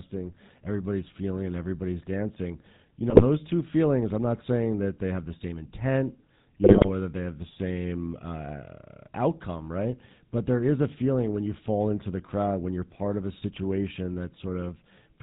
everybody's feeling, everybody's dancing you know, those two feelings, I'm not saying that they have the same intent, you know, or that they have the same uh, outcome, right? But there is a feeling when you fall into the crowd, when you're part of a situation that sort of